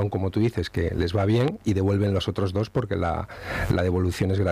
como tú dices, que les va bien y devuelven los otros dos porque la, devolución es